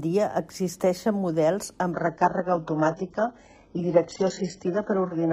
dia existeixen models amb recàrrega automàtica i direcció assistida per ordinador.